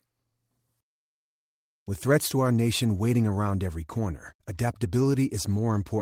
With threats to our nation waiting around every corner, adaptability is more important